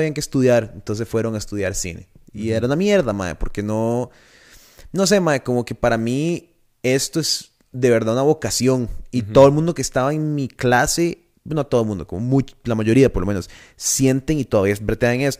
sabían qué estudiar, entonces fueron a estudiar cine. Y era una mierda, madre. porque no, no sé, madre. como que para mí esto es de verdad una vocación. Y todo el mundo que estaba en mi clase, no todo el mundo, como la mayoría por lo menos, sienten y todavía bretean esto